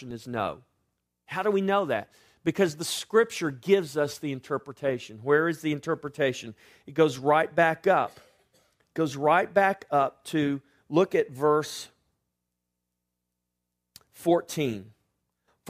is no? How do we know that? Because the scripture gives us the interpretation. Where is the interpretation? It goes right back up. It goes right back up to look at verse 14.